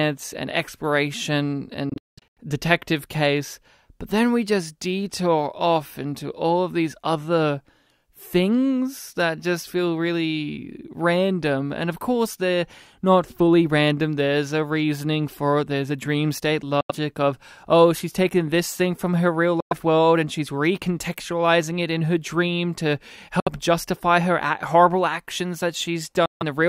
and exploration and detective case but then we just detour off into all of these other things that just feel really random. And of course, they're not fully random. There's a reasoning for it, there's a dream state logic of, oh, she's taken this thing from her real life world and she's recontextualizing it in her dream to help justify her horrible actions that she's done the real